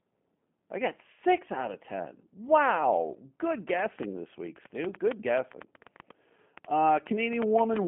I got six out of ten. Wow. Good guessing this week, Stu. Good guessing. Uh, Canadian woman